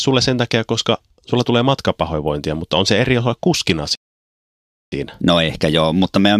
sulle sen takia, koska sulla tulee matkapahoinvointia, mutta on se eri osa kuskina siinä. No ehkä joo, mutta me